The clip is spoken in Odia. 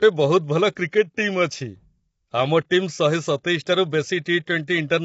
ବହୁତ ଭଲ କ୍ରିକେଟ୍ ଟିମ୍‌ ଅଛି । ଆମ ଟିମ୍‌ ୧୨୭ଟାରୁ ବେଶି ଟି-20